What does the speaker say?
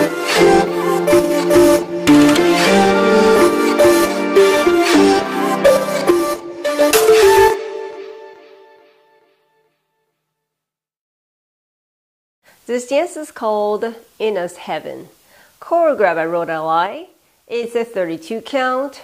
This dance is called Inna's Heaven. Choreographed by Rhoda Lai, it's a 32 count,